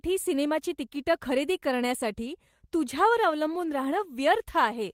सिनेमाची तिकिटं खरेदी करण्यासाठी तुझ्यावर अवलंबून राहणं व्यर्थ आहे,